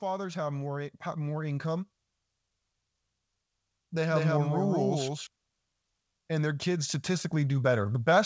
fathers have more more income they have more rules, and their kids statistically do better. The best